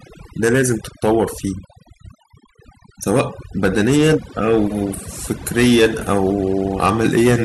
ده لازم تتطور فيه سواء بدنيا او فكريا او عمليا